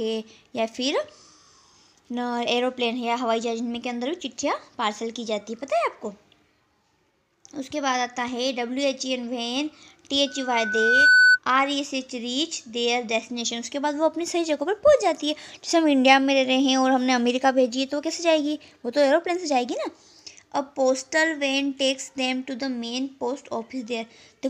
है या फिर एरोप्लेन है या हवाई जहाज में के अंदर भी चिट्ठियाँ पार्सल की जाती है पता है आपको उसके बाद आता है W H E N when T H U Y they R S H reach their destination उसके बाद वो अपनी सही जगह पर पहुंच जाती है जैसे हम इंडिया में रह रहे हैं और हमने अमेरिका भेजी है तो कैसे जाएगी वो तो एरोप्लेन से जाएगी ना a postal van takes them to the main post office there देखो